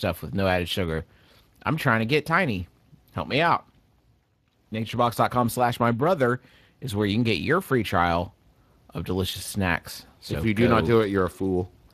stuff with no added sugar. I'm trying to get tiny. Help me out. Naturebox.com slash my brother is where you can get your free trial of delicious snacks. So if you do not do it, you're a fool.